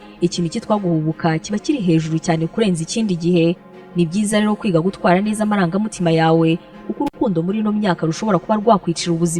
ikintu cyitwa guhubuka kiba kiri hejuru cyane kurenza ikindi gihe ni byiza rero kwiga gutwara neza amarangamutima yawe kuko urukundo muri ino myaka rushobora kuba rwakwicira